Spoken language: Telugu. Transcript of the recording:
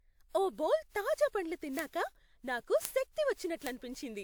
ఓ బోల్ తాజా పండ్లు తిన్నాక నాకు శక్తి వచ్చినట్లనిపించింది.